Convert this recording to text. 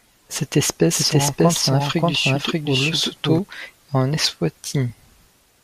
Cette espèce se rencontre en Afrique du Sud, au Lesotho et en Eswatini.